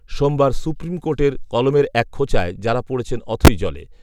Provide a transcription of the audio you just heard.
সোমবার সুপ্রিম কোর্টের কলমের এক খোঁচায় যাঁরা পড়েছেন অথৈ জলে